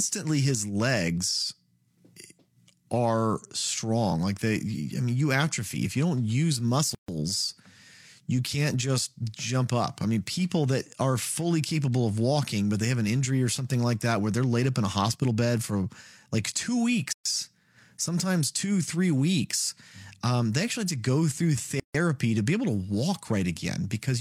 instantly his legs are strong. Like they, I mean, you atrophy. If you don't use muscles, you can't just jump up. I mean, people that are fully capable of walking, but they have an injury or something like that, where they're laid up in a hospital bed for like two weeks sometimes two, three weeks. Um, they actually had to go through therapy to be able to walk right again because